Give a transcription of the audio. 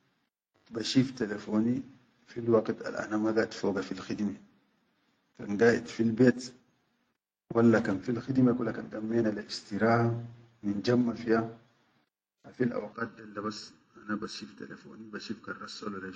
bashif telefoni, fil waqit al ana ma gaid foga fil khidime, kan gaid fil bet walla kan fil khidime kula kan gammena le istiraha, nijjamma fiya fil waqit dabas bashif telefoni.